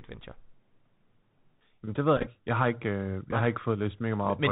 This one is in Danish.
adventure. Jamen det ved jeg ikke. Jeg har ikke, øh, jeg har ikke fået læst mega meget op Men